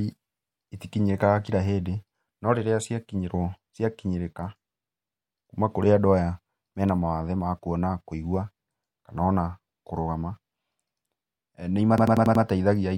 itikinyĩrĩkaga kila hĩndĩ, no rĩrĩa ciakinyĩrwo ciakinyĩrĩka, kuma kũrĩ andũ aya mena mawathe ma kuona, kuigua kana ona kũrũgama, nĩimateithagia